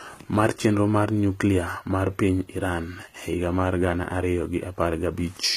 mar chenro mar nyuklia mar piny Iran e higa mar gana ariyo gi apar gabich.